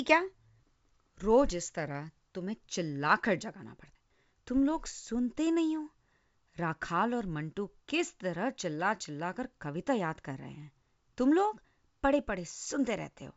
क्या रोज इस तरह तुम्हें चिल्लाकर जगाना पड़ता है तुम लोग सुनते नहीं हो राखाल और मंटू किस तरह चिल्ला चिल्ला कर कविता याद कर रहे हैं तुम लोग पड़े पड़े सुनते रहते हो